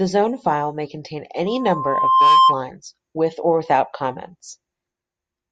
The zone file may contain any number of blank lines with or without comments.